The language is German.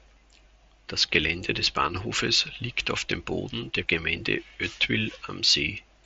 Das Gelände des Bahnhofes liegt auf dem Boden der Gemeinde Oetwil am See.